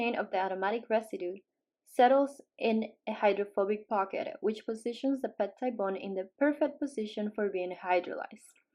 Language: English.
chain of the aromatic residue settles in a hydrophobic pocket, which positions the peptide bond in the perfect position for being hydrolyzed.